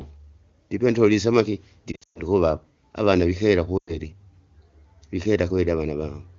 ndipe ntolie isamaki, ndilisa ndukuvapa, avana vikela vikela kweli, vikela kweli avana avana vangu,